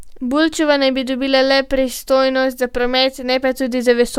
Bulčeva naj bi dobila le pristojnosti za promet, ne pa tudi za